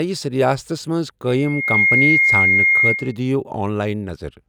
نٔیِس رِیاتستَس منٛز قٲیِم کمپٔنی ژھانٛڑنہٕ خٲطرٕ دیٖو آن لایِن نظر۔